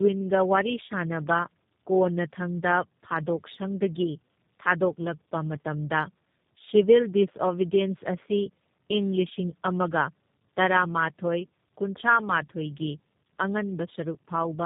ꯏꯔꯋꯤꯟꯒ ꯋꯥꯔꯤ ꯁꯥꯅꯅꯕ ꯀꯣꯟꯅ ꯊꯪꯗ ꯐꯥꯗꯣꯛꯁꯪꯗꯒꯤ ꯊꯥꯗꯣꯛꯂꯛꯄ ꯃꯇꯝꯗ, ꯁꯤꯚꯤꯜ ꯗꯤꯁꯑꯣꯕꯤꯗꯤꯌꯦꯟꯁ ꯑꯁꯤ ꯏꯪ ꯂꯤꯁꯤꯡ ꯑꯃꯒ ꯇꯔꯥꯃꯥꯊꯣꯢ ꯀꯨꯟꯊ꯭ꯔꯥ ꯃꯥꯊꯣꯢꯒꯤ ꯑꯉꯟꯕ ꯁꯔꯨꯛ ꯐꯥꯎꯕ